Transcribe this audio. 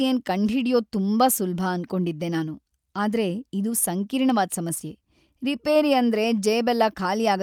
ಕಂಡ್ಹಿಡ್ಯೋದ್ ತುಂಬಾ ಸುಲ್ಭ ಅನ್ಕೊಂಡಿದ್ದೆ ನಾನು, ಆದ್ರೆ ಇದು ಸಂಕೀರ್ಣವಾದ್ ಸಮಸ್ಯೆ, ರಿಪೇರಿ ಅಂದ್ರೆ ಜೇಬೆಲ್ಲ ಖಾಲಿಯಾಗತ್ತೆ